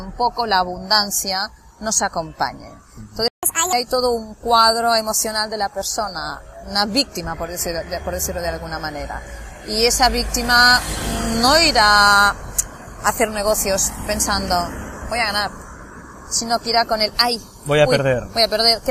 tampoco la abundancia nos acompañe. Entonces ahí hay todo un cuadro emocional de la persona, una víctima, por decirlo, de alguna manera. Y esa víctima no irá a hacer negocios pensando, voy a ganar, sino que irá con el, ay, voy a perder. Voy a perder, ¿qué